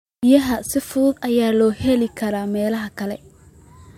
Biyaha si fudud ayaa looga heli karaa meelaha kale.